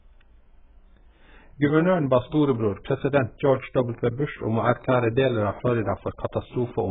Guvernøren ba storebror, president George W. Bush, om å erklære deler av Florida for katastrofeområde.